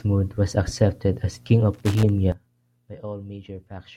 was accepted as King of Bohemia by all major factions.